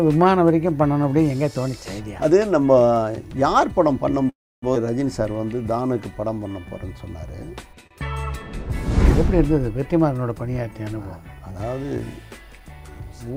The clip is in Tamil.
விமானம் வரைக்கும் பண்ணணும் அப்படின்னு எங்கே தோணிச்சு ஐடியா அது நம்ம யார் படம் பண்ணும்போது ரஜினி சார் வந்து தானுக்கு படம் பண்ண போகிறேன்னு சொன்னார் எப்படி இருந்தது வெற்றிமாறனோட பணியாற்றிய அனுபவம் அதாவது